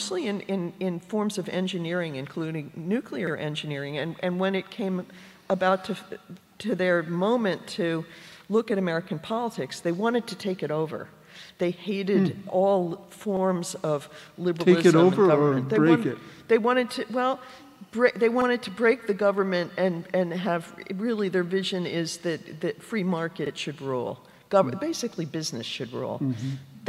mostly in, in, in forms of engineering, including nuclear engineering. And, and when it came about to, to their moment to look at American politics, they wanted to take it over. They hated mm. all forms of liberalism. Take it over or break wanted, it. They wanted to. Well, they wanted to break the government and, and have really their vision is that, that free market should rule. Mm-hmm. Basically, business should rule. Mm -hmm.